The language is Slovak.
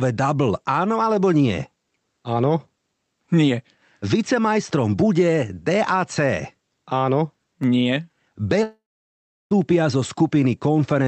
double, áno alebo nie? Áno. Nie. Vicemajstrom bude DAC. Áno. Nie. Belasi postúpia zo skupiny konferenčnej